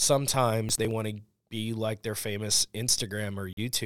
sometimes they want to be like their famous Instagram or YouTuber